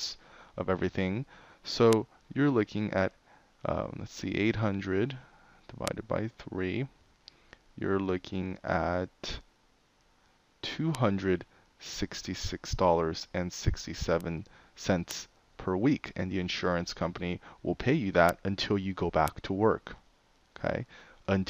of everything. So you're looking at, um, let's see, 800 divided by 3, you're looking at $266.67 per week, and the insurance company will pay you that until you go back to work. Okay,